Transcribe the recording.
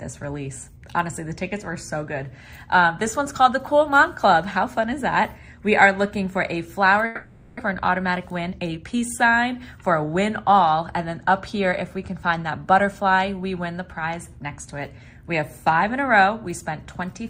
this release. Honestly, the tickets were so good. Um, this one's called the Cool Mom Club. How fun is that? We are looking for a flower for an automatic win, a peace sign for a win all, and then up here, if we can find that butterfly, we win the prize next to it. We have five in a row. We spent